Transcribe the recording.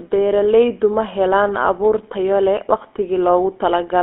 Beeraleydu ma helaan abuur tayo leh waqtigii loogu talagalay.